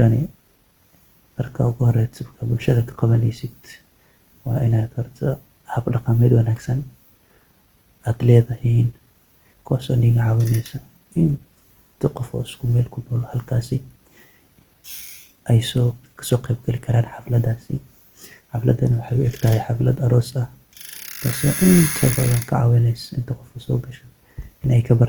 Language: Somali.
marka ugu horeeso o bulshada u qabanesid wa inad leedahay hab dhaqan wanaagsan oo bulshada so jiidanaya iney kaso qeyb galaan, waxey u egtahay xaflad aroos ah taso wax laga baran karo sida